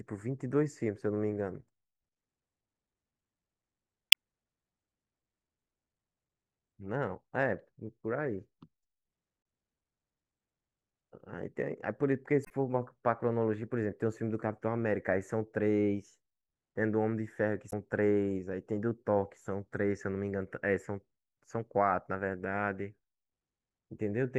tipo 22 filmes, se eu não me engano. Não, é, por aí. Aí tem, aí por, porque for uma, pra cronologia, por exemplo, tem os filmes do Capitão América, aí são três. Tem do Homem de Ferro, que são três. Aí tem do Thor, que são três, se eu não me engano. É, são, são quatro, na verdade. Entendeu?